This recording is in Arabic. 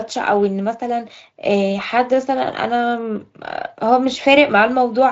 او ان مثلا آه، حد مثلا انا م- هو مش فارق معاه الموضوع